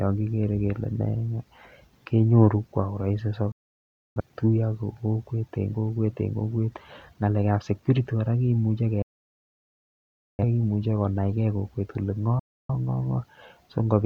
yon kigere kele ne kenyoru kwa urahisi so ingituiyo ko kokwet en kokwet. Ng'alekab security kora kimuche kenai, ge komuche konai ge kokwet kole ng'o ak ak ng'o che ngobit